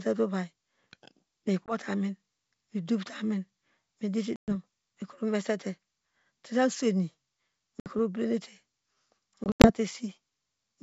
obedite ovai mikpote amin midov te amin nudite idiom mikro mesete treasu ini mrobedenete mitateesi